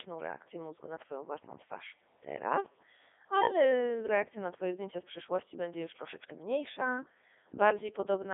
reakcję mózgu na Twoją własną twarz teraz, ale reakcja na Twoje zdjęcie z przeszłości będzie już troszeczkę mniejsza, bardziej podobna